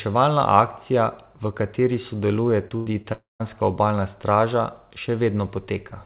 Reševalna akcija, v kateri sodeluje tudi italijanska obalna straža, še vedno poteka.